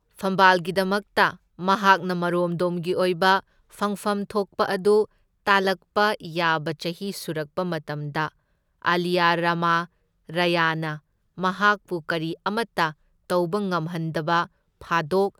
ꯐꯝꯕꯥꯜꯒꯤꯗꯃꯛꯇ ꯃꯍꯥꯛꯅ ꯃꯔꯣꯝꯗꯣꯝꯒꯤ ꯑꯣꯏꯕ ꯐꯪꯐꯝ ꯊꯣꯛꯄ ꯑꯗꯨ ꯇꯥꯂꯛꯄ ꯌꯥꯕ ꯆꯍꯤ ꯁꯨꯔꯛꯄ ꯃꯇꯝꯗ ꯑꯥꯂꯤꯌꯥ ꯔꯥꯃꯥ ꯔꯥꯌꯥꯅ ꯃꯍꯥꯛꯄꯨ ꯀꯔꯤ ꯑꯃꯇ ꯇꯧꯕ ꯉꯝꯍꯟꯗꯕ ꯐꯥꯗꯣꯛ